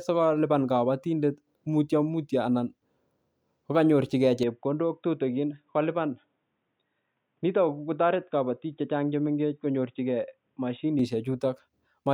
sikolupan kabatindet mutyomutyo anan kukanyorchigei chepkondok tutigin kolipan nitok kokikotoret kabotik chechang' chemengech konyorchigei mashinishe chutok